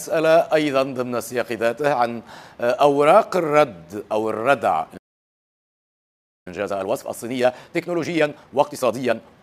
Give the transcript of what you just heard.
أيضا ضمن سياق ذاته عن أوراق الرد أو الردع إنجاز الوصف الصينية تكنولوجيا واقتصاديا